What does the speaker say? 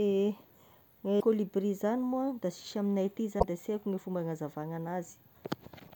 Ehe! ny kôlibry zagny moa, da sisy amignay aty da sy aiko ny fomba agnazavagna agn'azy.